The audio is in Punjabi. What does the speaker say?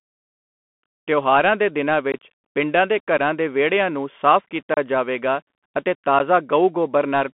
ਤਿਉਹਾਰਾਂ ਦੇ ਦਿਨਾਂ ਵਿੱਚ, ਪਿੰਡਾਂ ਦੇ ਘਰਾਂ ਦੇ ਵਿਹੜਿਆਂ ਨੂੰ ਸਾਫ਼ ਕੀਤਾ ਜਾਵੇਗਾ ਅਤੇ ਤਾਜ਼ਾ ਗਊ ਗੋਬਰ ਨਾਲ